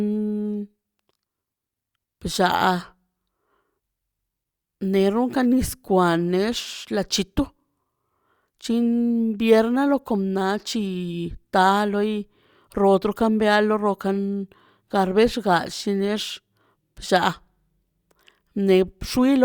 bllaa ne runkan nis kwan nex lachitu chin viernə lo kon nalchi ta loi rotro kambialo rokan kabexga llinex shaa ne bxio lo